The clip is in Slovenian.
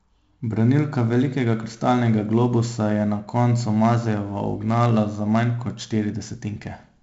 Branilka velikega kristalnega globusa je na koncu Mazejevo ugnala za manj kot štiri desetinke.